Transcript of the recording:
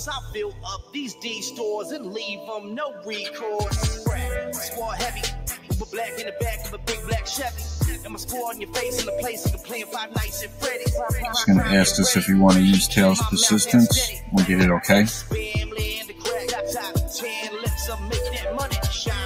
I fill up these D stores and leave them no recourse. Squad heavy, but black in the back of a big black Chevy. And my squad in your face in the place and playing five nights at Freddy's. It's gonna ask us if you want to use Tails Persistence. We'll get it okay.